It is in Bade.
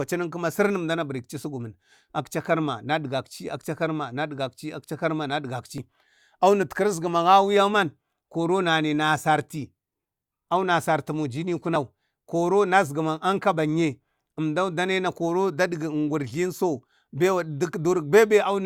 makacin kuma serin emdana bureci sugum, akca karma nadgakci akca karma nadgaci akca karma nadgaci awunitkirik ezguman awu yauman koro nane nasarti miji awuna sarti muji kunau koro nazga guma ankabang yee emdan dane na koro dadgi ngurjlanso duk durak bebe awunin